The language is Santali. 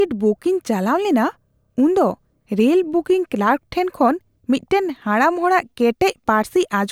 ᱵᱩᱠᱤᱧ ᱪᱟᱞᱟᱣ ᱞᱮᱱᱟ ᱩᱱᱫᱚ ᱨᱮᱞ ᱵᱩᱠᱤᱝ ᱠᱞᱟᱨᱠ ᱴᱷᱮᱱ ᱠᱷᱚᱱ ᱢᱤᱫᱴᱟᱝ ᱦᱟᱲᱟᱢ ᱦᱚᱲᱟᱜ ᱠᱮᱴᱮᱡ ᱯᱟᱹᱨᱥᱤ ᱟᱸᱡᱚᱢ